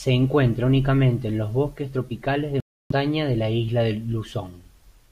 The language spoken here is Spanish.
Se encuentra únicamente en los bosques tropicales de montaña de la isla de Luzón.